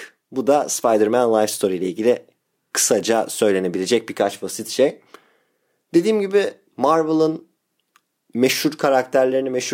bu da Spider-Man Life Story ile ilgili kısaca söylenebilecek birkaç basit şey. Dediğim gibi Marvel'ın meşhur karakterlerini, meşhur